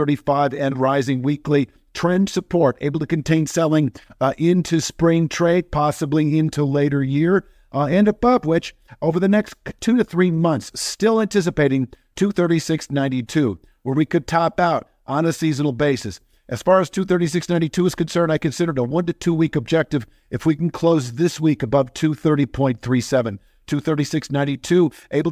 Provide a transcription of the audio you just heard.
and rising weekly trend support, able to contain selling uh, into spring trade, possibly into later year, uh, and above which over the next two to three months, still anticipating 236.92, where we could top out on a seasonal basis. As far as 236.92 is concerned, I it a one to two week objective if we can close this week above 230.37. 236.92, able